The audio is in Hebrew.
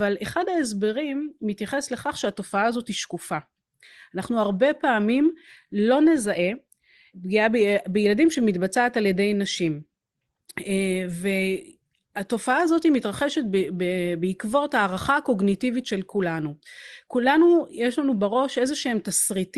אבל אחד ההסברים מתייחס לכך שהתופעה הזאת היא שקופה. אנחנו הרבה פעמים לא נזהה פגיעה בילדים שמתבצעת על ידי נשים אה, והתופעה הזאת מתרחשת בעקבות הערכה הקוגניטיבית של כולנו. כולנו יש לנו בראש איזה שהם תסריטים